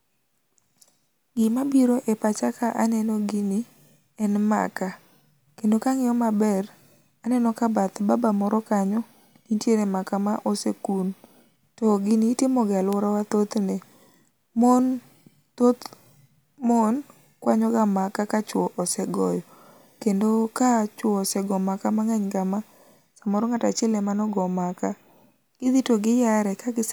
Gimabiro e pacha ka aneno gini en maka, kendo kang'iyo maber aneno ka bath baba moro kanyo, nitiere maka ma osekuong',to gini itimoga alworawa thothne. Mon kwanyoga maka ka chuwo osegoyo, kendo ka chuwo osego maka mang'eny kama, samoro ng'ato achiel ema nogo maka. Gidhi to giyare,